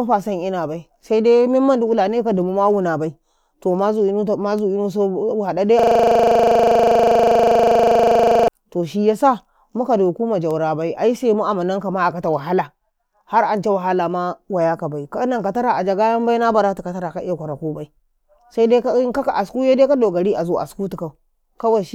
dayan inabai sai memmand ilaneka du dai ma unaba to mazu inusu haɗau dai Toh shiyasa mu nanka doku ma askubai aise mu amanka akata wahala har ance wahala ma wayakaba kananka tare bai a jaga'yan na borakatika tara ka'eyi kwara kubai sai dai in kananka askuye ka doyari akata askutikau kawai